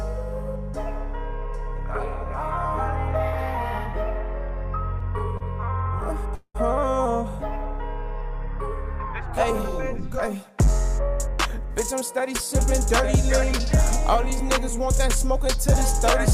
Uh-huh. Hey, hey. Bitch, I'm steady sipping dirty lean. All these niggas want that smoke until this 30